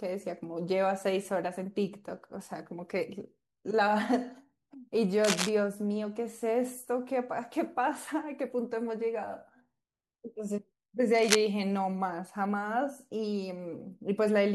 que decía como lleva seis horas en TikTok, o sea, como que la... Y yo, Dios mío, ¿qué es esto? ¿Qué, pa- qué pasa? ¿A qué punto hemos llegado? Entonces, desde ahí yo dije, no más, jamás, y, mm, y pues la